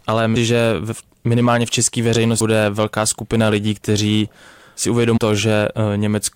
Ale myslím si, že minimálně v české veřejnosti bude velká skupina lidí, kteří si uvědomují to, že eh, Německo